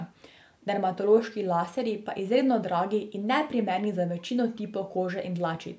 dermatološki laserji pa izredno dragi in neprimerni za večino tipov kože in dlačic.